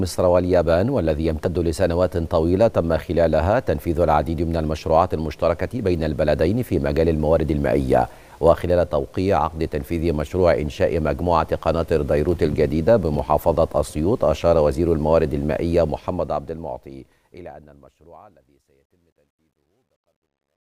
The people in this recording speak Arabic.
مصر واليابان والذي يمتد لسنوات طويلة تم خلالها تنفيذ العديد من المشروعات المشتركة بين البلدين في مجال الموارد المائية وخلال توقيع عقد تنفيذ مشروع إنشاء مجموعة قناطر ديروت الجديدة بمحافظة أسيوط أشار وزير الموارد المائية محمد عبد المعطي إلى أن المشروع الذي سيتم تنفيذه بقرض ميسر